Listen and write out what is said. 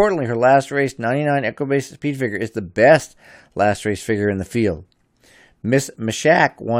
importantly, her last race, 99 Equibase speed figure, is the best last race figure in the field. Miss Mashak won